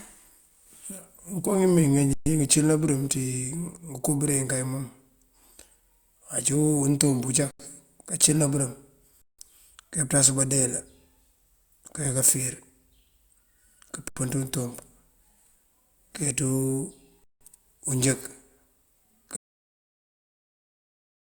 ngëko ngímee ajá ngëncílëna bërëm ţí ngënko bërëŋ kay mom ací untump ucak kancílëna bërëm kantas bandeela kowí ngafer wí. Këmpën dí untump këyá ţí unjënk